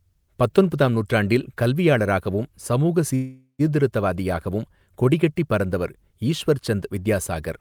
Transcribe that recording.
பத்தொன்பதாம் நூற்றாண்டில் கல்வியாளராகவும் சமூக சீர்திருத்தவாதியாகவும் கொடிகட்டி பறந்தவர் ஈஸ்வர் சந்த் வித்யாசாகர்.